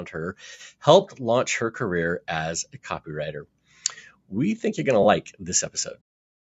her, helped launch her career as a copywriter. We think you're going to like this episode.